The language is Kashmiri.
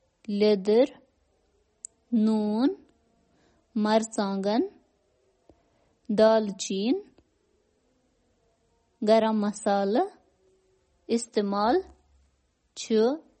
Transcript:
لٔدٕر، زیرہ، دھنہٕ، الائچی، ادرک، جائر، سرسٕہٕ بیٛٲل تہٕ فینوگریک